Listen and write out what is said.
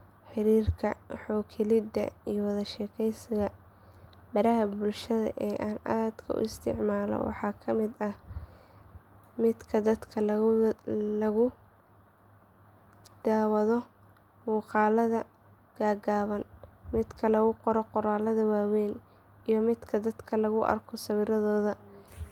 xiriirka, xog helidda iyo wada sheekaysiga. Baraha bulshada ee aan aadka u isticmaalo waxaa ka mid ah midka dadka lagu daawado muuqaallada gaagaaban, midka lagu qoro qoraallo waaweyn iyo midka dadka lagu arko sawirradooda